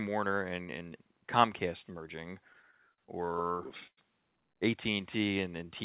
Warner and, and Comcast merging, or AT and T and then